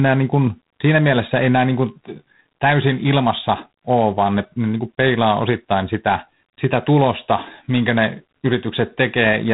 nämä niin kuin, siinä mielessä ei nämä niin kuin, täysin ilmassa ole, vaan ne, ne niin kuin peilaa osittain sitä, sitä tulosta, minkä ne yritykset tekee, ja,